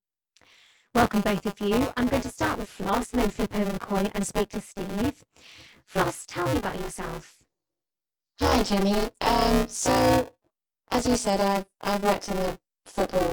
Welcome, both of you. I'm going to start with Floss and then flip over the coin and speak to Steve. Floss, tell me about yourself. Hi, Jenny. Um, so, as you said, I've I've worked in the football